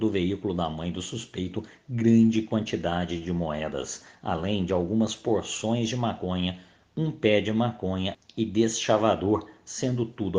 do veículo da mãe do suspeito grande quantidade de moedas, além de algumas porções de maconha, um pé de maconha e deschavador, sendo tudo